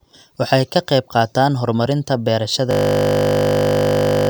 Waxay ka qayb qaataan horumarinta beerashada